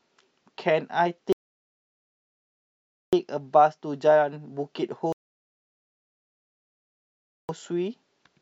can I take a bus to Jalan Bukit Ho Swee